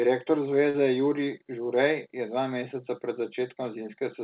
Direktor zveze Jurij Žurej je dva meseca pred začetkom zimske